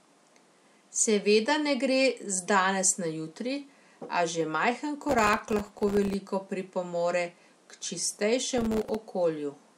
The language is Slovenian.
Seveda ne gre z danes na jutri, a že majhen korak lahko veliko pripomore k čistejšemu okolju.